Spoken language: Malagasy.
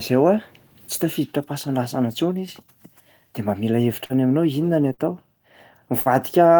izay hoa tsy tafiditra ampasan-drazana intsony izy de mba mila hevitra any aminao inona ny atao? Nivadika